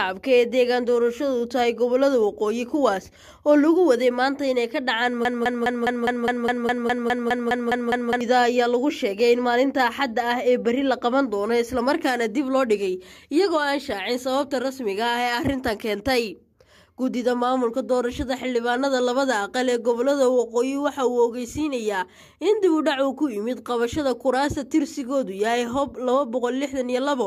shacabka ee deegaan doorashadu tahay gobolada waqooyi kuwaas oo lagu waday maanta inay ka dhacaan guddida ayaa lagu sheegay in maalinta axadda ah ee beri la qaban doono islamarkaana dib loo dhigay iyagoo aan shaacin sababta rasmiga ah ee arrintan keentay guddida maamulka doorashada xildhibaanada labada aqal ee gobolada waqooyi waxa uu ogeysiinayaa in dib udhac uu ku yimid qabashada kuraasta tirsigoodu yahay hob laba boqol lixdan iyo labo